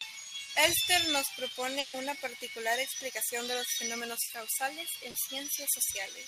Elster nos propone una particular explicación de los fenómenos causales en ciencias sociales.